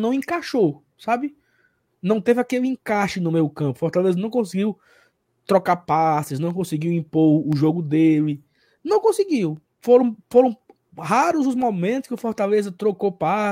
não encaixou, sabe? não teve aquele encaixe no meio campo. Fortaleza não conseguiu trocar passes, não conseguiu impor o jogo dele. Não conseguiu. Foram, foram raros os momentos que o Fortaleza trocou passes,